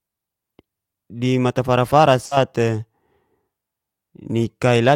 di mata fara-fara sate ni kai la'te